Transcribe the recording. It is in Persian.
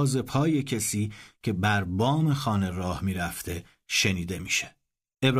پای کسی که بر بام خانه راه میرفته شنیده میشه